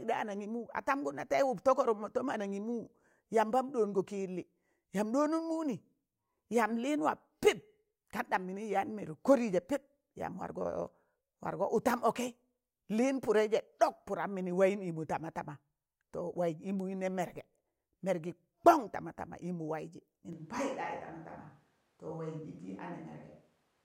da anangịmụ atamgụ na taịzẹ ụk tọgọrụm mọ tọm anangịmụ yambam ɗọọngọ kị yịllị yam ɗoọnụn mụnị yam lịn wa pịp kanɗam mịnị wa yaan mẹrụk kọrịzẹ pịp, yam wargọ ụtam ọkẹị lịn pụdẹị zẹ ɗọk pụram mịnị wayịn ịmụ tamatama, to waịz ịmụị nẹ mẹrgẹ mẹrgẹ kọn tamatama ịmụ waịzị mịn payịk ɗayị tama tama to waịz ịkị anẹ mẹrgẹ,